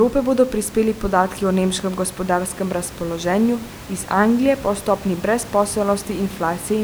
Evrope bodo prispeli podatki o nemškem gospodarskem razpoloženju, iz Anglije pa o stopnji brezposelnosti, inflaciji